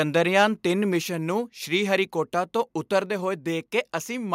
ਚੰਦਰਯਾਨ ਤਿੰਨ ਮਿਸ਼ਨ ਨੂੰ ਸ਼੍ਰੀਹਰੀਕੋਟਾ ਤੋਂ ਉਤਾਰਦੇਹੋਏ ਦੇਖ ਕੇ ਅਸੀਂ